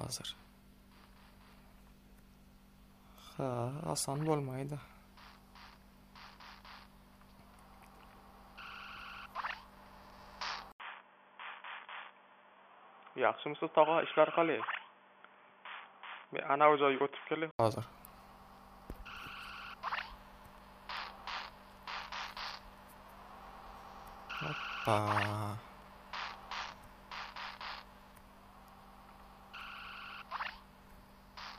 hozir ha oson bo'lmaydi yaxshimisiz tog'a ishlar qalay men anavi joyga o'tib kelay hozir hoppa